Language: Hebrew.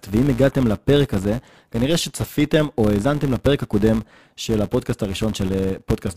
ואם הגעתם לפרק הזה, כנראה שצפיתם או האזנתם לפרק הקודם של הפודקאסט הראשון של אה, פודקאסט